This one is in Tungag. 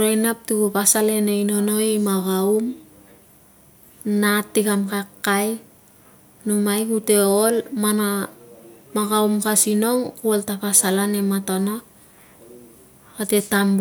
i nap ti ku pasal e nei nono i magaum, nat ti kam kakai, numai kute ol, man a magaum ka sinong, ku ol ta pasal an e matana, kate tambu.